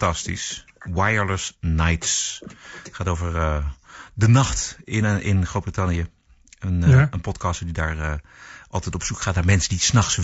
fantastisch. Wireless Nights. Gaat over eh, de nacht in, eh, in Groot-Brittannië. Een, eh, ja. een podcaster die daar eh, altijd op zoek gaat naar mensen die s'nachts